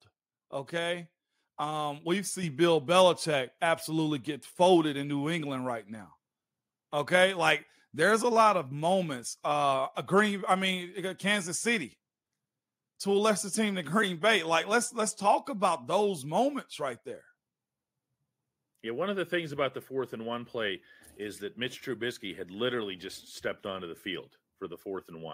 Okay. Um, see Bill Belichick absolutely get folded in New England right now. Okay, like there's a lot of moments. Uh, a Green, I mean Kansas City, to a lesser team than Green Bay. Like let's let's talk about those moments right there. Yeah, one of the things about the fourth and one play is that Mitch Trubisky had literally just stepped onto the field for the fourth and one.